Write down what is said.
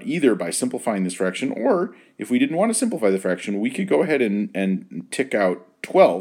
either by simplifying this fraction, or if we didn't want to simplify the fraction, we could go ahead and, and tick out twelfths,